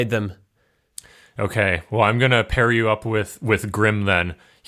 them. Okay. Well, I'm gonna pair you up with with Grim then.